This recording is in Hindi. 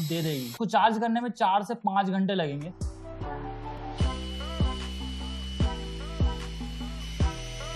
दे देगी इसको चार्ज करने में चार से पांच घंटे लगेंगे